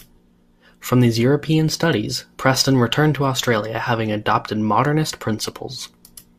From these European studies, Preston returned to Australia having adopted Modernist principles.